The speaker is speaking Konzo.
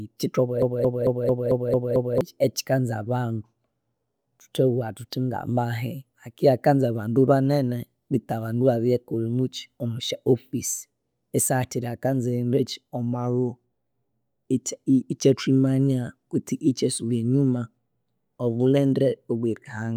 kyitongole ekyi ekyikanza bandu. Thuthabugha thuthi ngamahe, hakihakanza bandu banene betu abandu babiyakolomukyi omwasya office sahakyiri ayakanza erighendekyi omwaluhi ikya ikyathwimania kwitsi ikyasubya enyuma obulinde obwerihanga